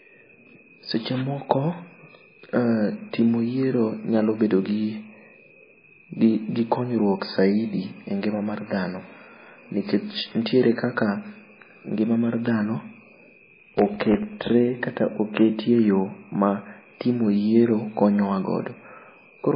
Seche moko timo yiero nyalo bedo gi konyruok saidi e ngima mar dhano ni kech ni tiere kaka ngima mar ndano o ketre kata okete e yo ma timo yiero konyo wa godo